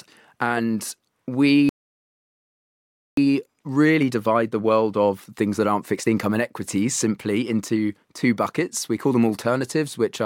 And we really divide the world of things that aren't fixed income and equities simply into two buckets. We call them alternatives, which are